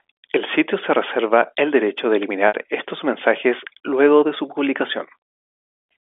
El sitio se reserva el derecho de eliminar estos mensajes luego de su publicación.